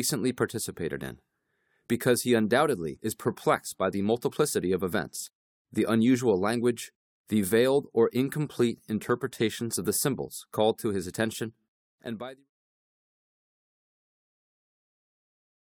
recently participated in, because he undoubtedly is perplexed by the multiplicity of events, the unusual language, the veiled or incomplete interpretations of the symbols called to his attention, and by the rapidity with which all these new impressions came to him.